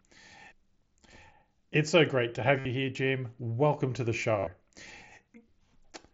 It's so great to have you here, Jim. Welcome to the show.